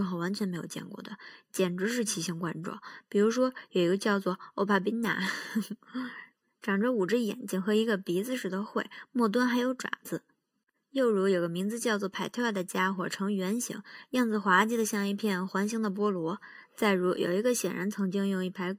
后完全没有见过的，简直是奇形怪状。比如说，有一个叫做欧帕宾娜，长着五只眼睛和一个鼻子似的喙，末端还有爪子。又如有个名字叫做“派特”的家伙，呈圆形，样子滑稽的像一片环形的菠萝。再如有一个显然曾经用一排